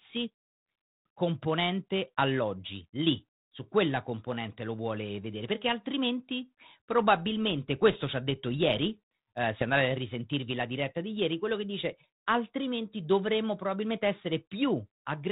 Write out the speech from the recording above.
componente alloggi, lì, su quella componente lo vuole vedere, perché altrimenti probabilmente, questo ci ha detto ieri, eh, se andate a risentirvi la diretta di ieri, quello che dice, altrimenti dovremmo probabilmente essere più